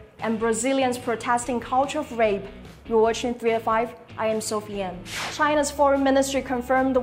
and Brazilians protesting culture of rape. You're watching 305, I am Sophie M. China's foreign ministry confirmed